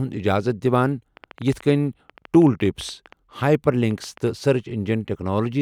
ہٗند اجازت دِوان، یِتھ کٔنہِ ٹوُل ٹِپس، ہائپر لِنکس، تہٕ سرچ انجن ٹیکنالوجی